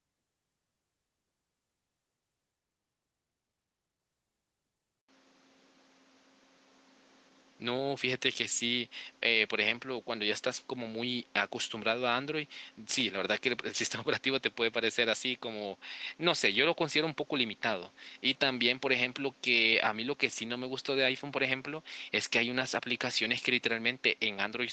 No, fíjate que sí, eh, por ejemplo, cuando ya estás como muy acostumbrado a Android, sí, la verdad que el, el sistema operativo te puede parecer así como, no sé, yo lo considero un poco limitado. Y también, por ejemplo, que a mí lo que sí no me gustó de iPhone, por ejemplo, es que hay unas aplicaciones que literalmente en Android son